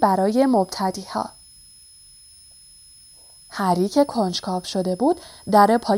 برای مبتدیها هری که کنجکاو شده بود در